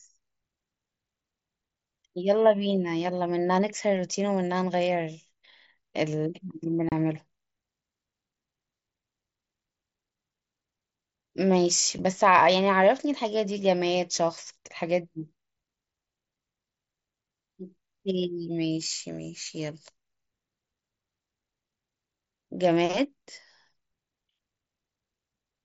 يلا بينا يلا منها نكسر الروتين ومنها نغير اللي احنا بنعمله ماشي بس ع- يعني عرفني الحاجات دي جماد شخص الحاجات دي إيه، ماشي ماشي يلا جماد